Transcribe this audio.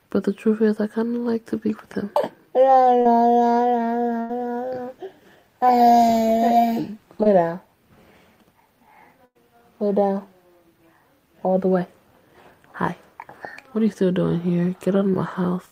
But the truth is, I kind of like to be with him. Lay down. Lay down. All the way. Hi. What are you still doing here? Get out of my house.